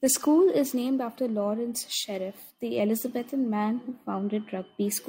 The school is named after Lawrence Sheriff, the Elizabethan man who founded Rugby